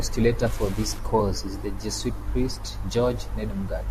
postulator for this cause is the Jesuit priest George Nedungatt.